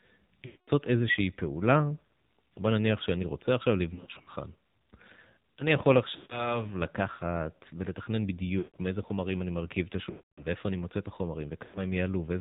לעשות איזושהי פעולה, בוא נניח שאני רוצה עכשיו לבנות שולחן. אני יכול עכשיו לקחת ולתכנן בדיוק מאיזה חומרים אני מרכיב את השולחן, ואיפה אני מוצא את החומרים, וכמה הם יעלו, ואיזה